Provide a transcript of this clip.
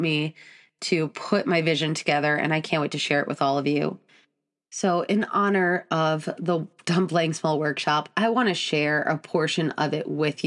me to put my vision together, and I can't wait to share it with all of you. So, in honor of the Dumb Small workshop, I want to share a portion of it with